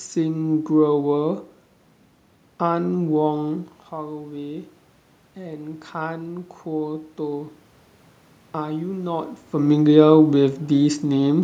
Singh Grewal Anne Wong Holloway and Kan Kwok Toh Are YOU not familiar with These Names